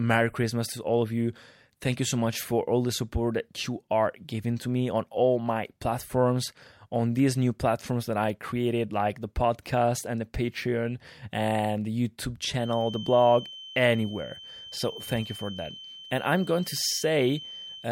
Merry Christmas to all of you. Thank you so much for all the support that you are giving to me on all my platforms on these new platforms that I created, like the podcast and the Patreon and the YouTube channel, the blog, anywhere. So thank you for that. And I'm going to say